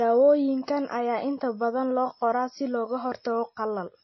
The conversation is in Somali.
Daawooyinka ayaa inta badan loo qoraa si looga hortago qalal.